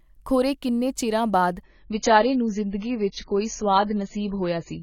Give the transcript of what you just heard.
ਖੋਰੇ ਕਿੰਨੇ ਚਿਰਾਂ ਬਾਅਦ ਵਿਚਾਰੇ ਨੂੰ ਜ਼ਿੰਦਗੀ ਵਿਚ ਕੋਈ ਸੁਆਦ ਨਸੀਬ ਹੋਇਆ ਸੀ!.